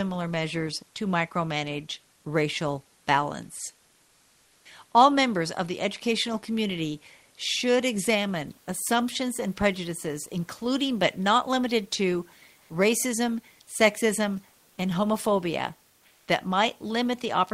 similar measures to micromanage racial balance. All members of the educational community should examine assumptions and prejudices, including but not limited to racism, sexism, and homophobia, that might limit the